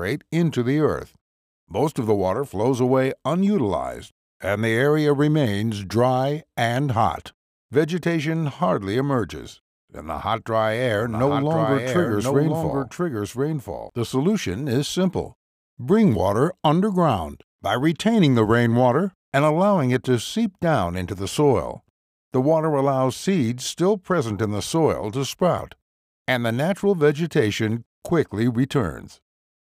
into the earth. Most of the water flows away unutilized, and the area remains dry and hot. Vegetation hardly emerges, and the hot, dry air no longer triggers rainfall. The solution is simple. Bring water underground by retaining the rainwater and allowing it to seep down into the soil. The water allows seeds still present in the soil to sprout, and the natural vegetation quickly returns.